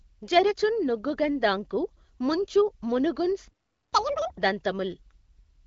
జఱచుం నుగ్గుగఁ దాఁకు ముంచు మునుగుం శల్యంబులుం దంతముల్